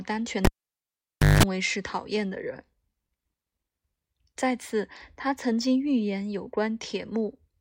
当权为是讨厌的人。再次，他曾经预言有关铁幕，